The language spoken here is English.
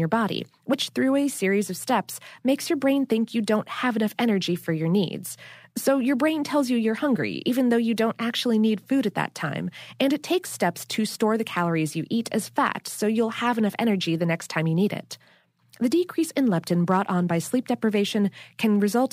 your body, which, through a series of steps, makes your brain think you don't have enough energy for your needs. So your brain tells you you're hungry, even though you don't actually need food at that time. And it takes steps to store the calories you eat as fat so you'll have enough energy the next time you need it. The decrease in leptin brought on by sleep deprivation can result